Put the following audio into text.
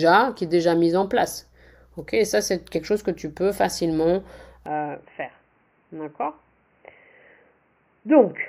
déjà, qui est déjà mise en place. ok ça, c'est quelque chose que tu peux facilement faire. D'accord Donc,